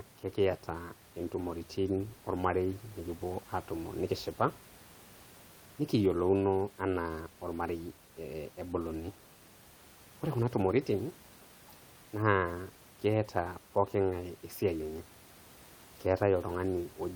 kekiata intumoritin ormarei nikipuo atumo nikishipa, nikiyiolouno enaa ormarei ebuluni. Ore kuna tumoritin, naa keeta poking'ae esiai enye. Keetae oltung'ani